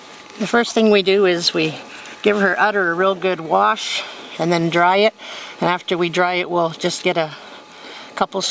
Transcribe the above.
The first thing we do is we give her udder a real good wash and then dry it. And after we dry it, we'll just get a couple